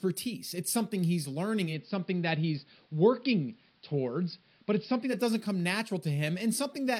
expertise, it's something he's learning, it's something that he's working towards, but it's something that doesn't come natural to him and something that